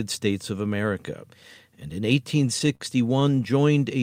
States of America and in 1861 joined a